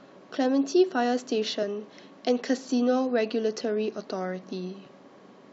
Clementi Fire Station and Casino Regulatory Authority